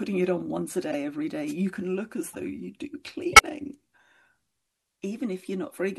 putting it on once a day, every day, you can look as though you do cleaning, even if you're not very